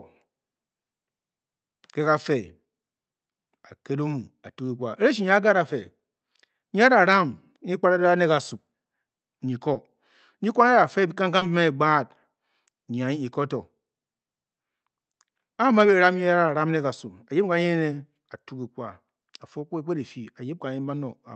ke ga-fe, a-ked omu a-tuu kikwa Ereshi nyi agad afe, nyi ba da ram nyi kparadada ga suu nyi ko, nyi kwan nyi ko, nyi kwan nyi a-da fe kangkang biem eyen abaad nyi anyi nyi ko to. A a-mu e be ram nyi da ram ne kasuu, a-yibing ganyi ene a-tuu kikwa, a-fe okwa e-kped èffiǐ, a-yib kanyin bano